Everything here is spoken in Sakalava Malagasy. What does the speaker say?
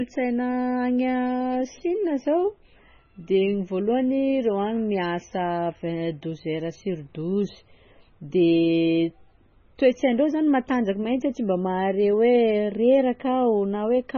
kolontsaina agny Chine zao de gny voalohany reo agny miasa vin- douze heures sur douze, de toe-tsaindreo zany matanjaky mahitsy e tsy mba mahare hoe reraka aho na hoe